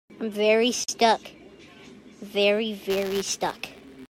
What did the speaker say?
I'm very stuck. Very, very stuck.